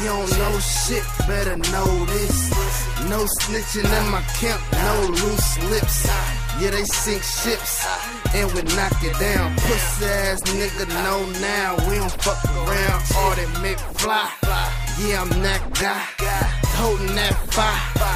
you don't know shit, better know this. No snitching in my camp, no loose lips. Yeah, they sink ships and we knock it down. Pussy ass nigga, know now we don't fuck around. All that make fly. Yeah, I'm that guy holding that fire.